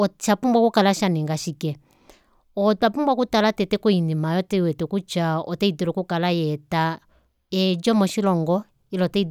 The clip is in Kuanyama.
osha pumbwa oku kala shaninga shike otwapumbwa oku tala tete koinima aayo tuwete kutya oita idulu okweeta eedjo moshilongo ile ota idulu